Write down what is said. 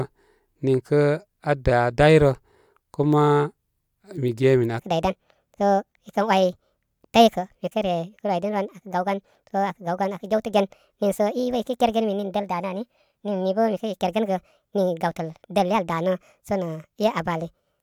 niŋkə a daa dayrə kuma, mi ge min akə' daydan sə mi kən wai tə y kə mi re mikə rwidini rwan mi kə' gaw gan ə akə gaw gan akə' gewtə' gen sə i bə' i kə' kergimi mi nii dəl danə ani, nii mi bə mikə' rey kergənəgə nii gawtəl dəl iyə al danə so nə' e abə' ali